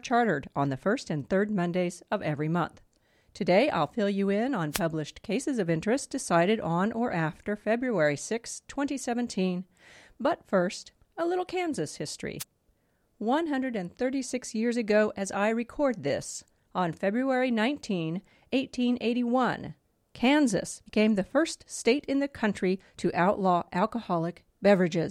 Chartered on the first and third Mondays of every month. Today, I'll fill you in on published cases of interest decided on or after February 6, 2017. But first, a little Kansas history. 136 years ago, as I record this, on February 19, 1881, Kansas became the first state in the country to outlaw alcoholic beverages.